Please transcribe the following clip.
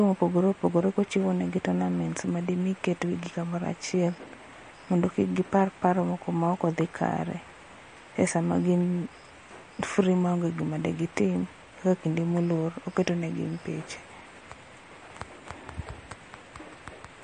mopogore opogore kochiwonegi tournaments ma dimi ketgi kumoro achiel mondo kik gipar paro moko maok odhi kare e sama gin free maonge gima de gitim e kinde molor oketo negi mipiche